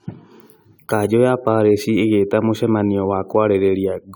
kanjo ya parĩci ĩgĩĩta mũcemanio wa kũarĩrĩa